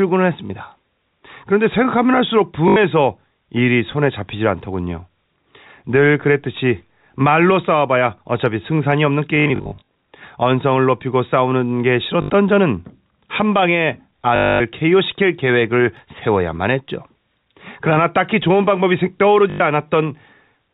출근을 했습니다. 그런데 생각하면 할수록 분해서 일이 손에 잡히질 않더군요. 늘 그랬듯이 말로 싸워봐야 어차피 승산이 없는 게임이고 언성을 높이고 싸우는 게 싫었던 저는 한 방에 아내를 KO시킬 계획을 세워야만 했죠. 그러나 딱히 좋은 방법이 떠오르질 않았던